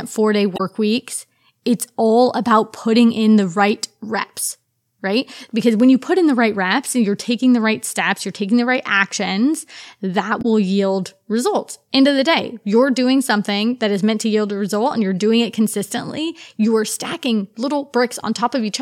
four day work weeks. It's all about putting in the right reps right? Because when you put in the right reps and you're taking the right steps, you're taking the right actions, that will yield results. End of the day, you're doing something that is meant to yield a result and you're doing it consistently. You are stacking little bricks on top of each